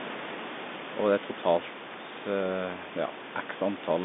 Og det er totalt, ja, x antall